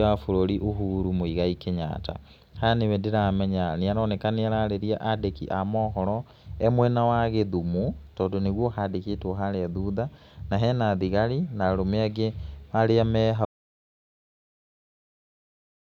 wa bũrũri Uhuru Mũigai Kenyatta. Haha nĩwe ndĩramenya, nĩ aoneka nĩ ararĩria andĩki a mohoro e mwena wa gĩthumo, tondũ nĩguo handĩkĩtwo harĩa thutha, na hena tigari na arũme angĩ arĩa me hau